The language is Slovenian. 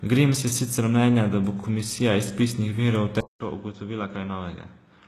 Grims je sicer mnenja, da bo komisija iz pisnih virov težko ugotovila kaj novega.